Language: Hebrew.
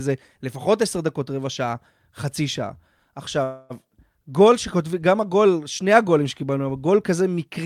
אה, לפחות עשר דקות, רבע שעה, חצי שעה. עכשיו, גול שכותבים, גם הגול, שני הגולים שקיבלנו, גול כזה מקרי